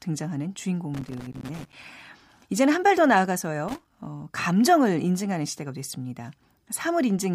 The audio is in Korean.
등장하는 주인공들인데 이제는 한 발 더 나아가서요. 어, 감정을 인증하는 시대가 됐습니다. 사물